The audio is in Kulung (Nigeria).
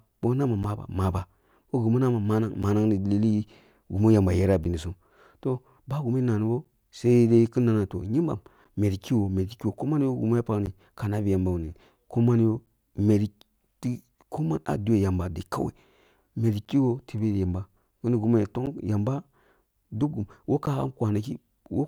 boh baba maba maba boh gimi nama manang manang ni lili gimi yamba yerah ah benesum. Toh, ba gimi nanibo sede kin nabo na kyembam meti kegho meti kigho meti kigho, ko man yoh gima pakni ka nabi yamba wuni ko man yoh meti tik ko man ah dwe yamba de kawai meti kigho ah dwe yamba kini gimi ya tong yamba dul woh kagham konaki woh